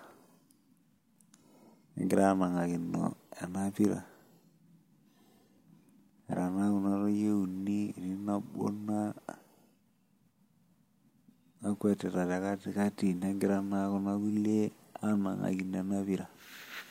anakino ena pira nera naa kuna toyie uni etii naa nabo nakuetita tekatikati negira naa kuna kulie anakino enapira.